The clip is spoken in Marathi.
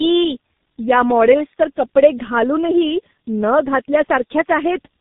ई! या मॉडेल्स तर कपडे घालूनही न घातल्यासारख्याच आहेत.